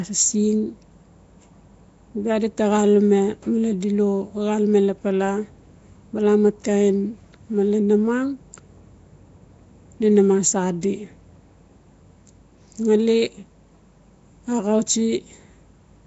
asising bia dita xalame male dilo xalame lapala bala mat kain male namang dina mas adi ngali axau tsi